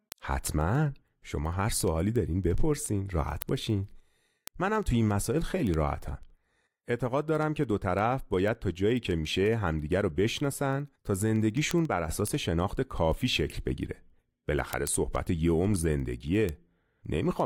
حتما شما هر سوالی دارین بپرسین راحت باشین منم تو این مسائل خیلی راحتم اعتقاد دارم که دو طرف باید تا جایی که میشه همدیگر رو بشناسن تا زندگیشون بر اساس شناخت کافی شکل بگیره بالاخره صحبت یه عمر زندگیه نمیخوام